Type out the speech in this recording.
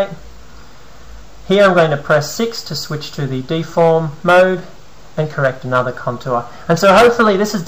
Here I'm going to press 6 to switch to the deform mode and correct another contour. And so hopefully this has